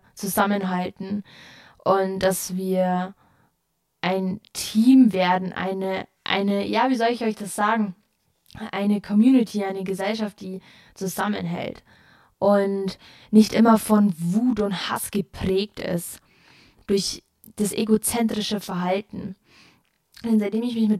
zusammenhalten und dass wir ein Team werden, eine, eine, ja, wie soll ich euch das sagen? Eine Community, eine Gesellschaft, die zusammenhält und nicht immer von Wut und Hass geprägt ist durch das egozentrische Verhalten. Denn seitdem ich mich mit